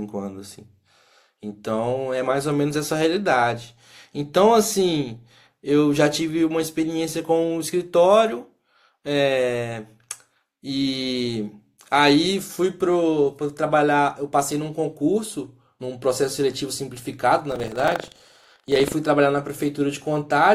em quando, assim. Então, é mais ou menos essa realidade. Então, assim, eu já tive uma experiência com o escritório, eh, E aí fui pro, pro trabalhar, eu passei num concurso, num processo seletivo simplificado, na verdade. E aí fui trabalhar na prefeitura de Contagem.